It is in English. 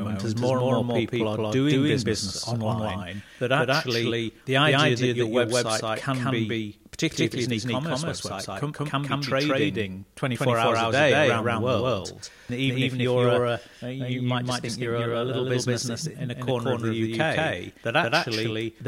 moment, as more and more people are doing business online, that actually the idea that your website can be particularly if it's an e-commerce website, can, can be trading 24 hours a day around the world. even if you're a, uh, you might just think you're a, a little business in, in, a corner of the UK, that actually